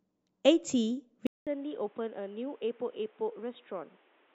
Attie recently opened a new Epok Epok restaurant